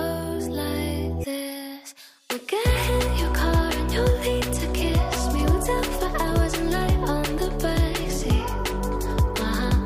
goes like this. We're